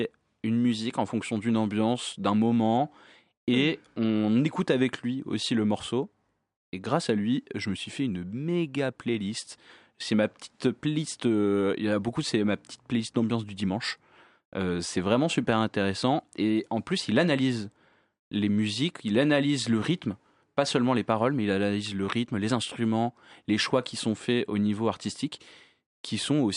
une musique en fonction d'une ambiance, d'un moment, et on écoute avec lui aussi le morceau. Et grâce à lui, je me suis fait une méga playlist. C'est ma petite playlist, euh, il a beaucoup, c'est ma petite playlist d'ambiance du dimanche. Euh, c'est vraiment super intéressant. Et en plus, il analyse les musiques, il analyse le rythme, pas seulement les paroles, mais il analyse le rythme, les instruments, les choix qui sont faits au niveau artistique qui sont aussi